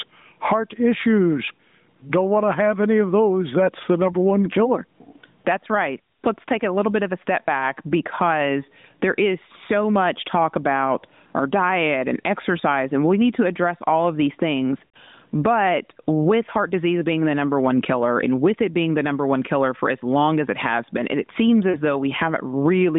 heart issues. Don't want to have any of those. That's the number one killer. That's right. Let's take a little bit of a step back because there is so much talk about our diet and exercise. And we need to address all of these things. But with heart disease being the number one killer and with it being the number one killer for as long as it has been, and it seems as though we haven't really